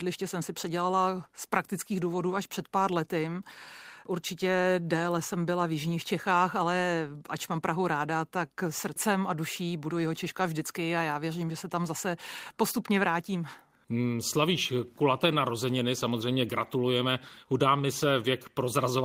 bydliště jsem si předělala z praktických důvodů až před pár lety. Určitě déle jsem byla v Jižních Čechách, ale ač mám Prahu ráda, tak srdcem a duší budu jeho Češka vždycky a já věřím, že se tam zase postupně vrátím. Mm, slavíš kulaté narozeniny, samozřejmě gratulujeme. Hudá mi se věk prozrazovat